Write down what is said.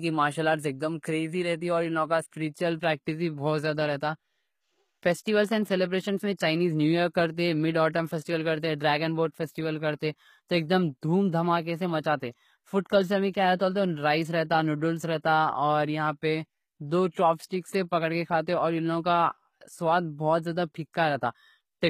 کی مارشل آرٹس ایکدم کریزی رہتی، اور انہاں کا اسپِرچول پریکٹس بہت زیادہ رہتا۔ فیسٹیولز اور سیلیبریشنز میں چائنیز نیو ایئر کرتے، مِڈ آٹم فیسٹیول کرتے، ڈرائگن بوٹ فیسٹیول کرتے، تو ایکدم دھوم دھماکے سے مچاتے۔ فوڈ کلچر میں چاول رہتا، نوڈلز رہتا، اور یہاں پہ دو چَاپ اسٹک سے پکڑ کے کھاتے، اور انہاں کا سواد بہت زیادہ پھیکا رہتا۔